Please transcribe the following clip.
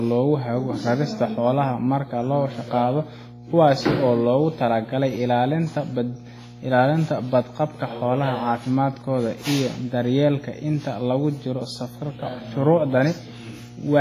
lagu hago rarista xoolaha marka la soo qaadayo kuwaas oo loogu talagalay ilaalinta badqabka xoolaha caafimaadkooda iyo daryeelkooda inta lagu jiro safarka shuruucdani